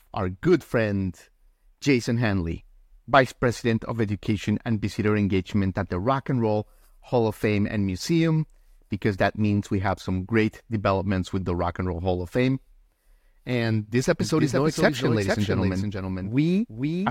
our good friend Jason Hanley, Vice President of Education and Visitor Engagement at the Rock and Roll Hall of Fame and Museum, because that means we have some great developments with the Rock and Roll Hall of Fame. And this episode is no exception, ladies and gentlemen. We